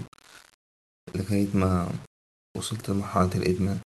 لغاية ما وصلت لمرحلة الإدمان